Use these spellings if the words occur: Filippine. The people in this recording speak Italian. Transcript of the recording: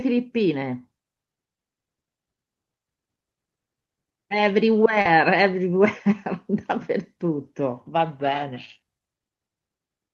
Filippine, everywhere, everywhere, dappertutto, va bene.